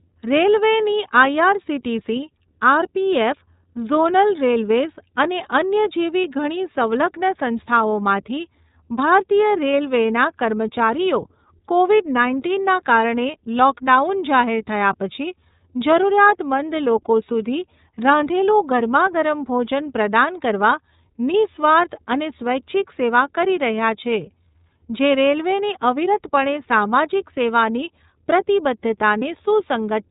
રેલવેની IRCTC, RPF, zonal railways અને અન્ય જેવી ઘણી સંલગ્ન સંસ્થાઓમાંથી ભારતીય રેલવેના કર્મચારીઓ કોવિડ નાઇન્ટીનના કારણે લૉકડાઉન જાહેર થયા પછી જરૂરિયાતમંદ લોકો સુધી રાંધેલું ગરમાગરમ ભોજન પ્રદાન કરવા નિઃસ્વાર્થ અને સ્વૈચ્છિક સેવા કરી રહ્યાં છે, જે રેલવેની અવિરતપણે સામાજિક સેવાની પ્રતિબદ્ધતાને સુસંગત